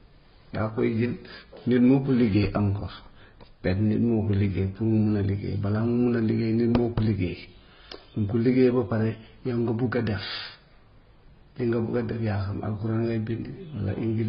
yaa koy jël mais moo ko liggéey encore, benn nit moo ko liggéey pour mu mun a liggéey, balaa mu mun a liggéey mais moo ko liggéey mu ngi ko liggéey ba pare yow nga bugg a def, li nga bugg a def yaa xam alxuraan lay bind, walla english,